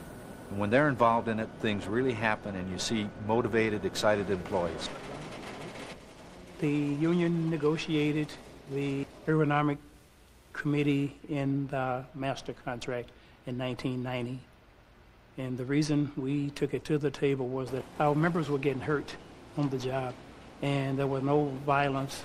And when they're involved in it, things really happen and you see motivated, excited employees. The union negotiated the ergonomic committee in the master contract in 1990. And the reason we took it to the table was that our members were getting hurt on the job. And there was no violence,